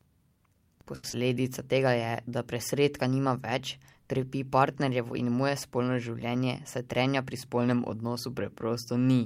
Posledica tega je, da presredka nimam več, trpi partnerjevo in moje spolno življenje, saj trenja pri spolnem odnosu preprosto ni.